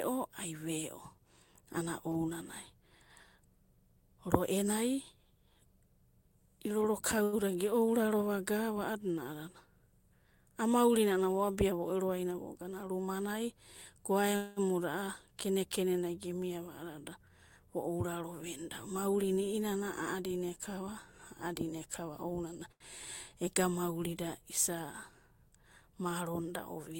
ve'o, ai ve'o, ana ounanai roenai, irororauda geourarova ava a'adina a'anana a'a maurina vo'abia vo'ero aima vogana rumanai, goaemuda, a'a rene renenai gamava a'adada vo ouraro venidia maurina i'inana a'adina ekava ounanai, ega maunda isa maronida ovinai,